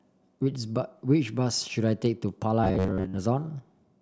which which bus should I take to Palais